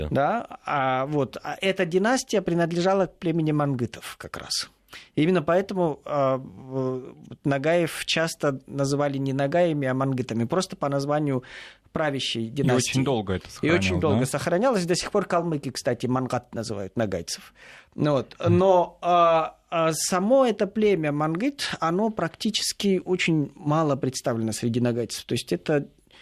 да. да? А вот а эта династия принадлежала к племени мангытов как раз именно поэтому а, Нагаев часто называли не Нагаями, а мангитами, просто по названию правящей династии. И очень долго это сохранялось. И очень долго да? сохранялось. До сих пор калмыки, кстати, мангат называют нагайцев. Ну вот. Но а, а само это племя мангит, оно практически очень мало представлено среди нагайцев. То есть это,